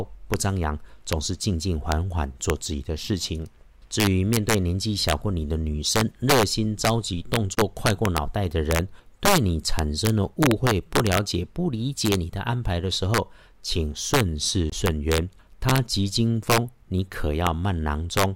不张扬，总是静静缓缓做自己的事情。至于面对年纪小过你的女生，热心着急、动作快过脑袋的人，对你产生了误会、不了解、不理解你的安排的时候，请顺势顺缘，他急惊风，你可要慢囊中，